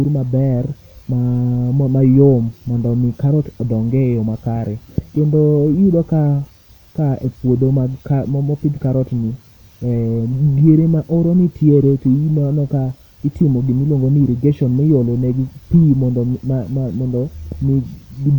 maber mayom mondo mi carrot odong e yo kare kendo iyudo ka e puodho ma opidh carrot ni diere ma oro nitiere to ineno ka itimo gima iluongo ni irrigation mi iolo negi pii mondo mi gi